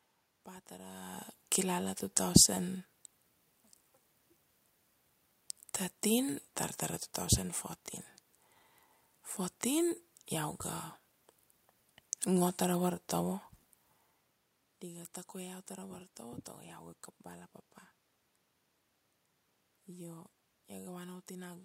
pa tara kilala two thousand thirteen tar tara two thousand fourteen, fourteen iau ga ngo tara vartovo. Di ga tak vue iau tara vartovo tago iau ga kap bala papa, io iau ga vana uti